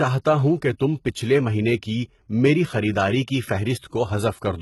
چاہتا ہوں کہ تم پچھلے مہینے کی میری خریداری کی فہرست کو حذف کر